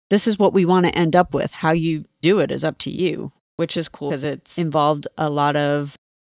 this is what we want to end up with. How you do it is up to you, which is cool because it's involved a lot of